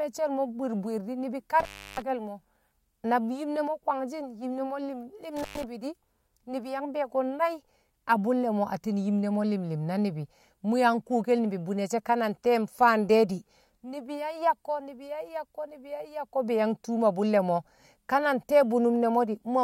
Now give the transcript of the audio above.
me̱cce̱ mo bwi̱r- bwi̱r di̱ ni̱bi̱ kar sakke̱l mo, na yim ne̱ mo kwangshi̱n yim ne mo li̱mli̱m ni̱bi̱ di̱ ni̱bi̱ yang bi̱yoko nai̱ a bṵlle̱ mo atti̱n yim ne̱ mo limlim na ni̱bi̱, mṵ yang kuwoke ni̱bi̱ bṵne̱ ka ntee nFaan de̱ di̱, nibi yang yakko, nib yang yakko ni̱bi̱ yang yakko be̱ yang tuum a bṵlle̱ mo kana nte̱e̱ bṵnṵm ne̱ mo di mṵ